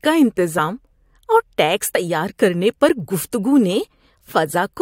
کا انتظام اور ٹیکس تیار کرنے پر گفتگو نے فضا